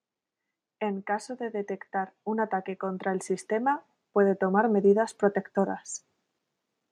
En caso de detectar un ataque contra el sistema, puede tomar medidas protectoras.